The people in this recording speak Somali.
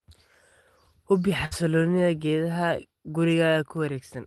Hubi xasiloonida geedaha guriga ku wareegsan"